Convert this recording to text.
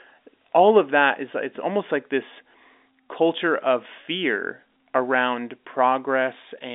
All of that is it's almost like this culture of fear around progress